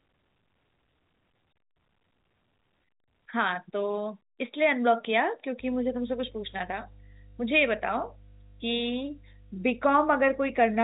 हाँ तो इसलिए अनब्लॉक किया क्योंकि मुझे तुमसे कुछ पूछना था मुझे ये बताओ कि बीकॉम अगर कोई करना